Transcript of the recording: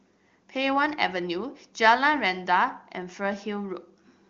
Pei Wah Avenue Jalan Rendang and Fernhill Road